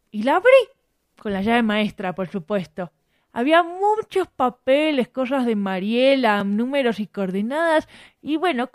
Y la abrí. Con la llave maestra, por supuesto. Había muchos papeles, cosas de Mariela, números y coordenadas, y bueno,